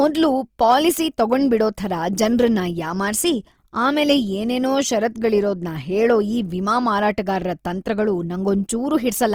ಮೊದ್ಲು ಪಾಲಿಸಿ ತಗೊಂಡ್ಬಿಡೋ ಥರ ಜನ್ರನ್ನ ಯಾಮಾರ್ಸಿ ಆಮೇಲೆ ಏನೇನೋ ಷರತ್ತುಗಳಿರೋದ್ನ ಹೇಳೋ ಈ ವಿಮಾ ಮಾರಾಟಗಾರ್ರ ತಂತ್ರಗಳು ನಂಗೊಂಚೂರೂ ಹಿಡ್ಸಲ್ಲ.